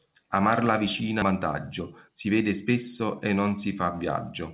Amar la vicina vantaggio, si vede spesso e non si fa viaggio.